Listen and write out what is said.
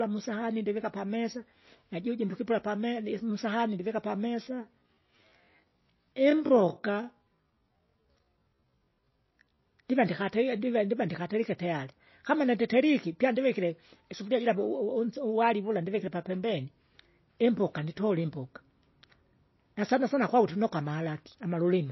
musahani ndivika pamesa, nujuju ndikwipula pame- nenusahani ndivika pamesa. Imboka, ndiva ndikateie ndiva ndiva ndikaterike tayari, kama nenditeriki, pya ndivikire, isufuria jira powou unse uwali ndivikilee papembeni. Imboka nitole imboka, nasana sana kwa utunokwa amalaki, malulima,